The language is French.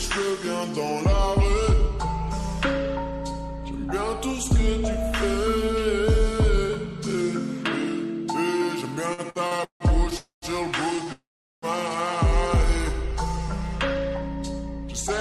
cheveux bien dans la rue. J'aime bien tout ce que tu fais. J'aime bien ta bouche sur le bout de ma Je sais